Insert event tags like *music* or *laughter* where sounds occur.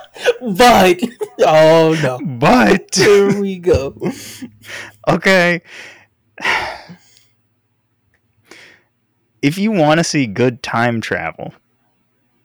but *laughs* oh no, but *laughs* here we go. *laughs* Okay. *sighs* If you want to see good time travel,